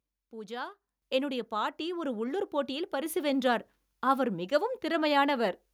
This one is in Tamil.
பூஜா, என்னுடைய பாட்டி ஒரு உள்ளூர் போட்டியில் பரிசு வென்றார், அவர் மிகவும் திறமையானவர்!